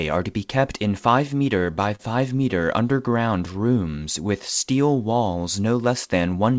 are to be kept in 5 meter by 5 meter underground rooms with steel walls no less than 1